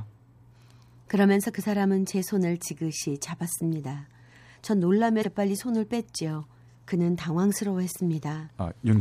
그러면서 그 사람은 제 손을 지그시 잡았습니다. 전 놀라며 재빨리 손을 뺐지요. 그는 당황스러워했습니다. 아, 윤금